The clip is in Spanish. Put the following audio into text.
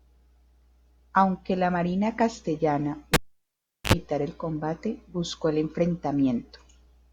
Aunque la marina castellana evitar el combate buscó el enfrentamiento.